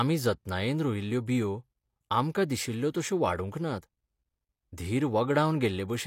आमी जतनायेन रोयिल्ल्यो बियो आमकां दिशिल्ल्यो तशो वाडूंक नात. धीर वगडावन गेल्लेभशेन